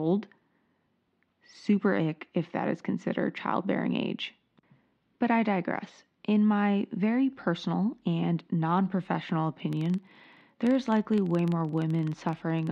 old. Super ick if that is considered childbearing age. But I digress. In my very personal and non professional opinion, there's likely way more women suffering